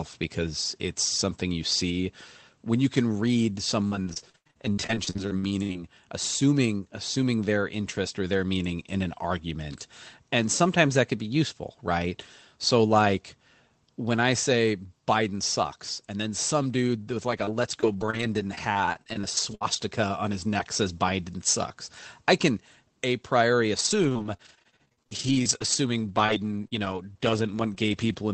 because it's something you see when you can read someone's intentions or meaning assuming assuming their interest or their meaning in an argument and sometimes that could be useful right so like when i say biden sucks and then some dude with like a let's go brandon hat and a swastika on his neck says biden sucks i can a priori assume he's assuming biden you know doesn't want gay people and